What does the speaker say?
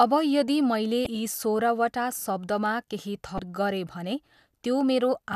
अब यदि मैले यी सोह्रवटा शब्दमा केही थपघट गरेँ भने त्यो मेरो